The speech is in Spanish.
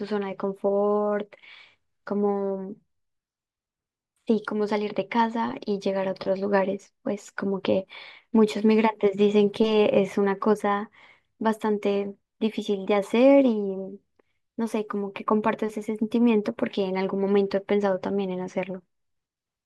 tu zona de confort, como, sí, como salir de casa y llegar a otros lugares, pues como que muchos migrantes dicen que es una cosa bastante difícil de hacer y no sé, como que comparto ese sentimiento porque en algún momento he pensado también en hacerlo.